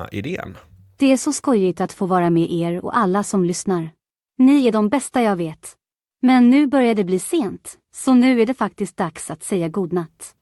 idén. Det är så skojigt att få vara med er och alla som lyssnar. Ni är de bästa jag vet. Men nu börjar det bli sent, så nu är det faktiskt dags att säga godnatt.